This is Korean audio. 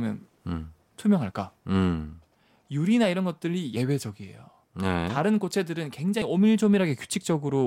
그러면 음. 투명할까? 음. 유리나 이런 것들이 예외적이에요. 네. 다른 고체들은 굉장히 오밀조밀하게 규칙적으로